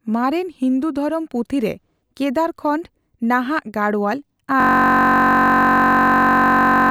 ᱢᱟᱨᱮᱱ ᱦᱤᱱᱫᱩ ᱫᱷᱚᱨᱚᱢ ᱯᱩᱛᱷᱤᱨᱮ ᱠᱮᱫᱟᱨᱠᱷᱚᱱᱰ (ᱱᱟᱦᱟᱜ ᱜᱟᱲᱳᱣᱟᱞ)